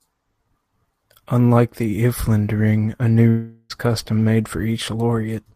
Unlike the Iffland-Ring, a new custom made for each laureate.